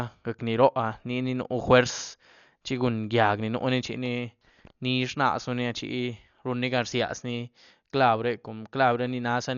gyíec´ni ró áh, niní nú juerz, chi cun gyiag ni núní chi nizh rnazën chi run ni gan rzíázní ni clab´re cun clab´ re ni na za